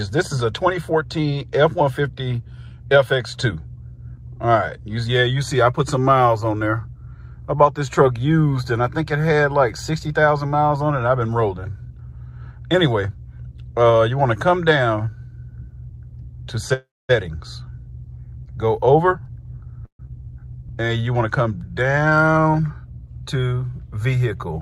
This is a 2014 F-150 FX2. All right, you, yeah, you see I put some miles on there. I bought this truck used, and I think it had like 60,000 miles on it, I've been rolling. Anyway, uh, you want to come down to settings. Go over and you want to come down to vehicle,